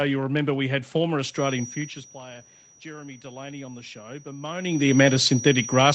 you'll remember we had former Australian futures player Jeremy Delaney on the show bemoaning the amount of synthetic grass courts